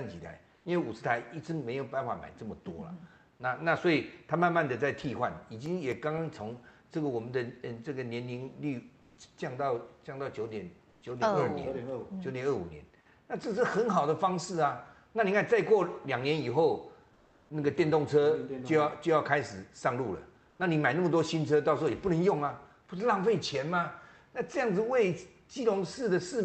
十几台。因为五十台一直没有办法买这么多了，那那所以它慢慢的在替换，已经也刚刚从这个我们的嗯这个年龄率降到降到九点九点二年，九点二五，九点二五年，那这是很好的方式啊。那你看再过两年以后，那个电动车就要就要开始上路了，那你买那么多新车，到时候也不能用啊，不是浪费钱吗？那这样子为基隆市的市